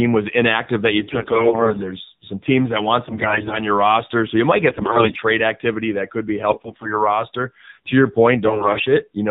was inactive that you took over. There's some teams that want some guys on your roster. So you might get some early trade activity that could be helpful for your roster. To your point, don't rush it. You